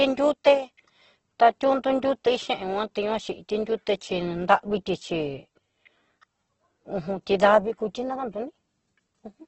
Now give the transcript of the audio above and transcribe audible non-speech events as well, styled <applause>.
tinriuté, tá tiundu nruté xhenoti noxhi tinriuté xi, nraviti chí uj <hesitation> ti davii njuti danandó ni uj. <hesitation>